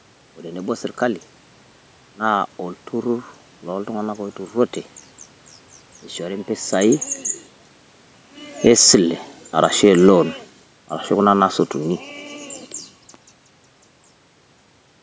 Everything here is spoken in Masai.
o tenebo osirkali naa olturrur lo iltung'anak loiturrurote aishori mpisaii e silee arashu e loon arashu kuna naasotuni.